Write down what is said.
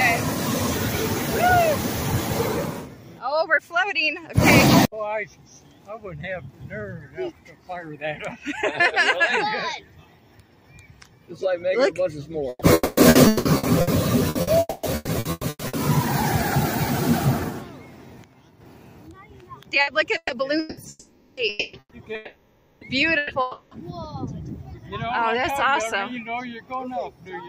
okay. Woo! Oh, we're floating. Okay. Oh, I, I wouldn't have the nerve enough to fire that up. really? It's like making Look. a bunch of s'mores. Dad, look at the balloons right. You Beautiful. You know, oh, that's awesome. you know you're going up, do you?